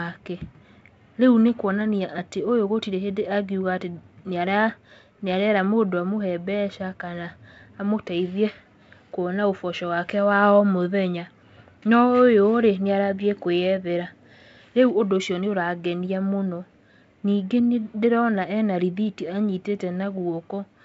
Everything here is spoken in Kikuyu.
wake, rĩu nĩ kuonania atĩ ũyũ gũtirĩ hĩndĩ angiuga atĩ nĩera nĩ arera mũndũ amũhe mbeca, kana amũteithie kuona ũboco wake wa o mũthenya. No ũyũ rĩ, nĩ arathiĩ kwĩyethera, rĩu ũndũ ũcio nĩ ũrangenia mũno. Ningĩ nĩ ndĩrona ena rĩthiti anyhitĩte na guoko,